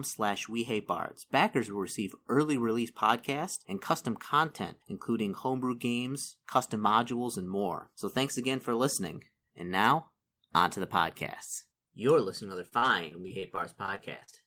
slash We Hate Bards. Backers will receive early release podcasts and custom content, including homebrew games, custom modules, and more. So thanks again for listening. And now, on to the podcast. You're listening to the fine We Hate Bards podcast.